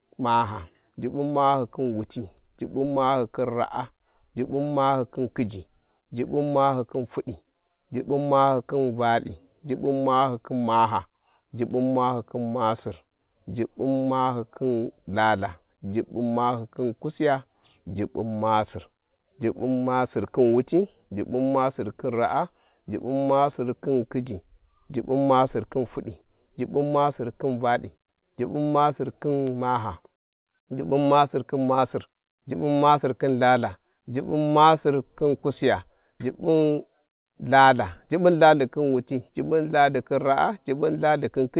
﻿Maha, Jubbun maha khin wuti, jubbun maha lehin raa, Jubbun maha khin khiji, Jubbun maha khinfudi Jubbun mahaji khin valthi, Jubbu mangi khin maha, Jubbun mahyli khin masir, Jubbun mahyi Khin Chalka Subbun manyi Khin Kusiya Jubbun masirkhin. Jubbün masir khin wuti Jubbun masir khih raa, Jubbun masir thin khi, Jubbun masir dain fucli, Jubbun masir khin valthi, Jubbun masir khin maha, Jubbun masir chin masir, Jubin masir khin Chalka, Jubbun masır khin kusiya, Jubbun Chalka, Jubbun Chachi khin wuti, Jubbun Gathikhin ra's Jubbunthathi khin